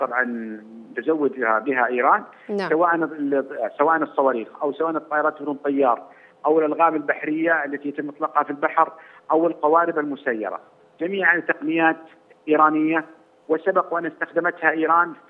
طبعا تزود بها ايران نعم. سواء سواء الصواريخ او سواء الطائرات بدون طيار او الالغام البحريه التي يتم اطلاقها في البحر او القوارب المسيره جميعا تقنيات ايرانيه وسبق وان استخدمتها ايران